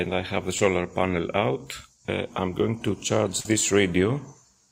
and I have the solar panel out. Uh, I'm going to charge this radio